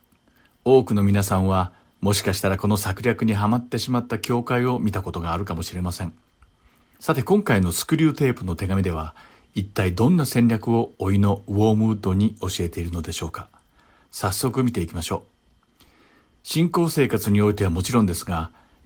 多くの皆さんはもしかしたらこの策略にはまってしまった教会を見たことがあるかもしれません。さて今回のスクリューテープの手紙では一体どんな戦略を老いのウォームウッドに教えているのでしょうか。早速見ていきましょう。信仰生活においてはもちろんですが、